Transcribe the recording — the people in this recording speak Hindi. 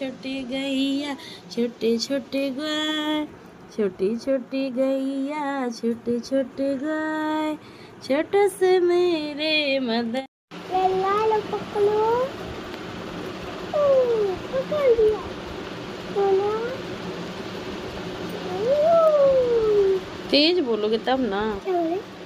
छोटे गैया छोटे छोटे गाय छोटी छोटी गैया छोटे छोटे गाय छोटे से मेरे मदन तेज बोलोगे तब ना